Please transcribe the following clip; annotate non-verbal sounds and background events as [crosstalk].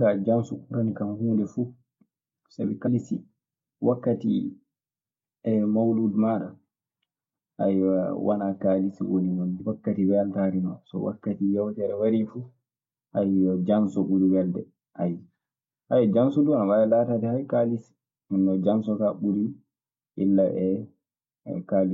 kaa janso ɓuranikan huunde fuu. Sabi kaalisi, wakkati mawluudu maaɗa ayiwa wanaa kaalisi woni ɓuri non, wakkati weltaare non. So wakkati yewtere warii fuu, [hesitation] janso ɓuri welde. [hesitation] [hesitation] janso ɗuu ana waawi laataade hay kaalisi. Ndeen non janso kaa ɓuri illa e kaalisi